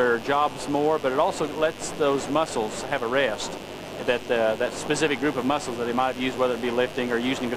their jobs more, but it also lets those muscles have a rest. That, uh, that specific group of muscles that they might have used, whether it be lifting or using a